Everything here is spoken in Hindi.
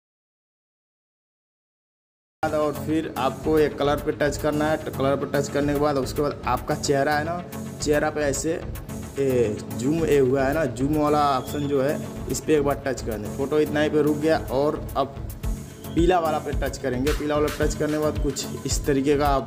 बाद और फिर आपको एक कलर पे टच करना है कलर पे टच करने के बाद उसके बाद आपका चेहरा है ना चेहरा पे ऐसे ए, जूम ए हुआ है ना जूम वाला ऑप्शन जो है इस पर एक बार टच कर दें फोटो इतना ही पे रुक गया और अब पीला वाला पे टच करेंगे पीला वाला टच करने के बाद कुछ इस तरीके का आप